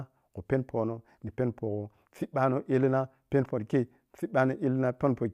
khu peni pohno ni peni pohgho siɓɓani illina pɛni poh